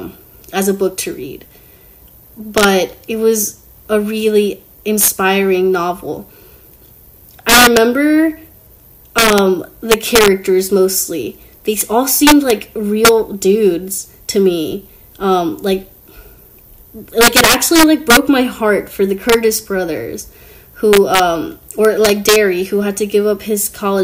as a book to read, but it was a really inspiring novel. I remember um, the characters mostly. They all seemed like real dudes to me. Um, like, like it actually like broke my heart for the Curtis brothers, who um, or like Darry, who had to give up his college